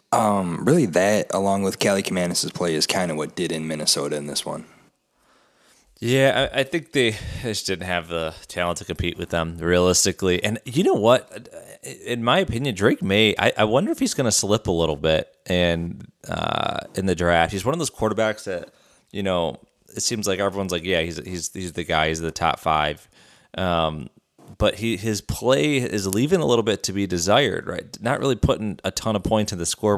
Um, really, that along with Kelly Commandus' play is kind of what did in Minnesota in this one. Yeah, I, I, think they just didn't have the talent to compete with them realistically. And you know what? Uh, in my opinion, Drake Maye. I, I wonder if he's going to slip a little bit and uh, in the draft. He's one of those quarterbacks that you know. It seems like everyone's like, yeah, he's he's he's the guy. He's the top five. Um, but he his play is leaving a little bit to be desired, right? Not really putting a ton of points in the scoreboard.